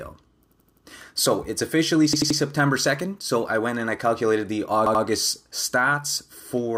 So it's officially September 2nd, so I went and I calculated the August stats for